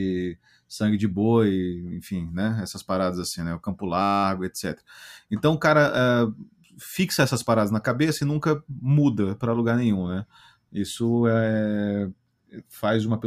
e sangue de boi, enfim, né? Essas paradas assim, né? O Campo Largo, etc. Então o cara uh, fixa essas paradas na cabeça e nunca muda para lugar nenhum, né? Isso é, faz uma